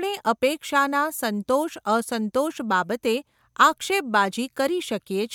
અપેક્ષાના સંતોષ અસંતોષ બાબતે આક્ષેપબાજી કરી શકીએ